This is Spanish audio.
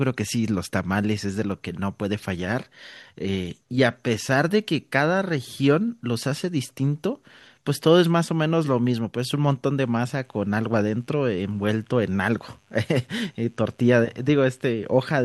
creo que sí, los tamales es de lo que no puede fallar. Eh, y a pesar de que cada región los hace distinto, pues todo es más o menos lo mismo. Pues un montón de masa con algo adentro, eh, envuelto en algo. Eh, tortilla, de- digo, este, hoja